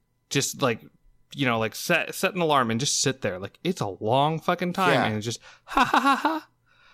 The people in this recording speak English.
just like you know, like set set an alarm and just sit there. Like it's a long fucking time, yeah. and it's just ha ha ha ha